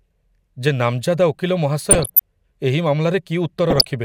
ଯେ ନାମଜାଦା ଓକିଲ ମହାଶୟ ଏହି ମାମଲାରେ କି ଉତ୍ତର ରଖିବେ।